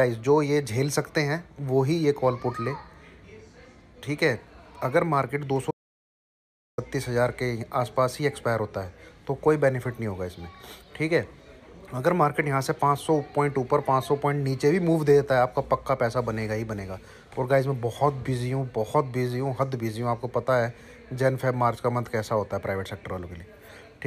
बगाइज जो ये झेल सकते हैं वो ही ये कॉल पुट ले ठीक है अगर मार्केट 200-300 बत्तीस हज़ार के आसपास ही एक्सपायर होता है तो कोई बेनिफिट नहीं होगा इसमें ठीक है अगर मार्केट यहाँ से 500 पॉइंट ऊपर 500 पॉइंट नीचे भी मूव दे देता है आपका पक्का पैसा बनेगा ही बनेगा और गाइज मैं बहुत बिजी हूँ बहुत बिजी हूँ हद बिजी हूँ आपको पता है जैन फेब मार्च का मंथ कैसा होता है प्राइवेट सेक्टर वालों के लिए